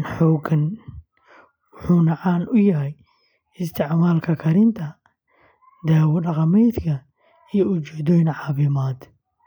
xooggan, wuxuuna caan ku yahay isticmaalka karinta, daawo dhaqameedka, iyo ujeeddooyin caafimaad.